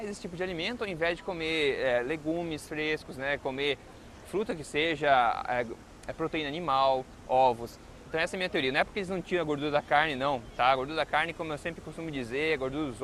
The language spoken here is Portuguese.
esse tipo de alimento ao invés de comer é, legumes frescos, né? Comer fruta que seja, é, é proteína animal, ovos. Então essa é a minha teoria. Não é porque eles não tiram a gordura da carne, não, tá? A gordura da carne, como eu sempre costumo dizer, a gordura dos